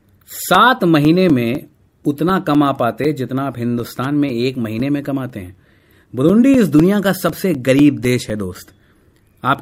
सात महीने में उतना कमा पाते जितना आप हिंदुस्तान में एक महीने में कमाते हैं बुरुंडी इस दुनिया का सबसे गरीब देश है दोस्त